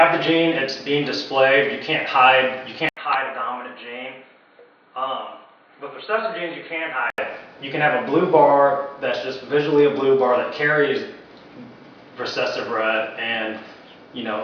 have the gene, it's being displayed. You can't hide, you can't hide a dominant gene. Um, with recessive genes, you can hide it. You can have a blue bar that's just visually a blue bar that carries Recessive red and you know